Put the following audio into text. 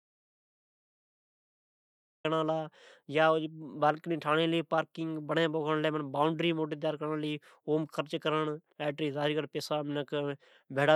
ھلا ۔یا پارکڈجی ٹھاڑی ھلی، یا تو بالکنی ٹھاوی، ظاعری بات ھی جیکڈن پیسہ بھیڑا